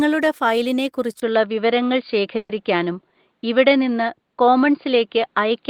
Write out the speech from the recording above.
നിങ്ങളുടെ ഫയലിനെ കുറിച്ചുള്ള വിവരങ്ങൾ ശേഖരിക്കാനും ഇവിടെ നിന്ന് കോമൺസിലേക്ക് അയയ്ക്കാനും